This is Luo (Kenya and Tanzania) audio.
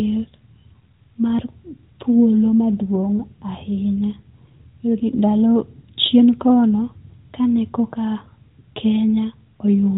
ker mar thuolo maduong' ahinya ndalo chien kono kane koka Kenya oyudo